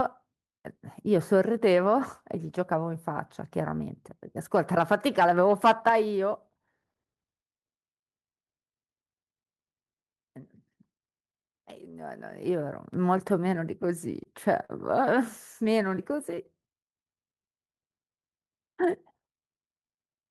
eh, io sorridevo e gli giocavo in faccia, chiaramente. Perché, ascolta, la fatica l'avevo fatta io. E no, no, io ero molto meno di così, cioè, meno di così. E